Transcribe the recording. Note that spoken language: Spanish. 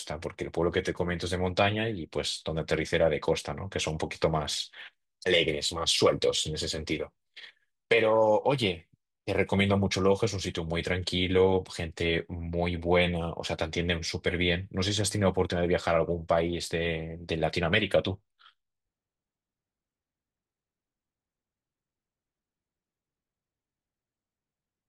porque el pueblo que te comento es de montaña y pues donde aterricera de costa, ¿no? Que son un poquito más alegres, más sueltos en ese sentido. Pero oye, te recomiendo mucho Loja, es un sitio muy tranquilo, gente muy buena, o sea, te atienden súper bien. No sé si has tenido oportunidad de viajar a algún país de, de Latinoamérica, tú.